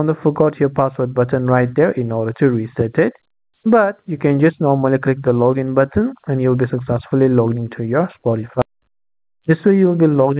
on the forgot your password button right there in order to reset it. But you can just normally click the login button and you'll be successfully logged into your Spotify. This way you'll be logged